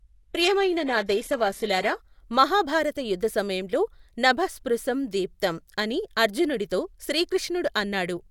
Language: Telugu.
ప్రియమైన నా దేశవాసులారా, మహాభారత యుద్ధ సమయంలో నభ స్పృశం దీప్తం అని అర్జునుడితో శ్రీకృష్ణుడు అన్నాడు.